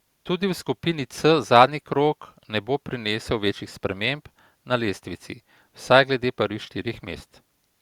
Tudi v skupini C zadnji krog ne bo prinesel večjih sprememb na lestvici, vsaj glede prvih štirih mest.